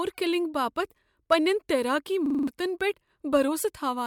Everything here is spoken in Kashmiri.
سنورکلنگ باپتھ پنٛنیٚن تیراکی مہارتن پؠٹھ بھروسہٕ تھاوان۔